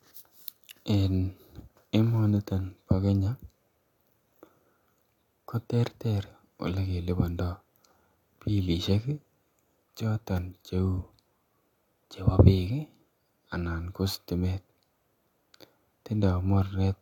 En emoniton nyon nebo Kenya koterter yekelupanda pilisiek chebo bek. Tindo mornet